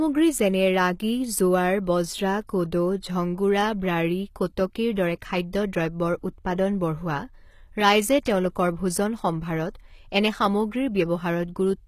সামগ্ৰী যেনে ৰাগী, জোৱাৰ, বজ্ৰা, কোডো, ঝংগোৰা, ব্ৰাৰি, কোটকীৰ দৰে খাদ্য দ্ৰব্যৰ উত্পাদন বঢ়োৱা, ৰাইজে তেওঁলোকৰ ভোজন সম্ভাৰত এনে সামগ্ৰীৰ ব্যৱহাৰত গুৰুত্ব